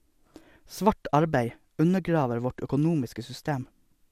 Svart arbeid undergraver vårt økonomiske system.